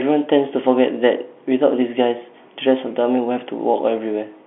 everyone tends to forget that without these guys the rest of the army would have to walk everywhere